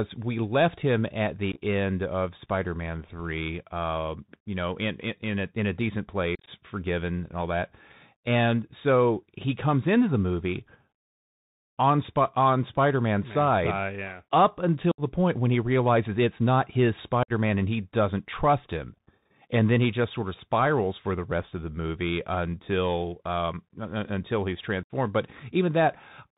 we left him at the end of Spider-Man 3, uh, you know, in in in a, in a decent place, forgiven and all that. And so he comes into the movie on spot on Spider-Man's side, side yeah. up until the point when he realizes it's not his Spider-Man and he doesn't trust him and then he just sort of spirals for the rest of the movie until um, until he's transformed. But even that,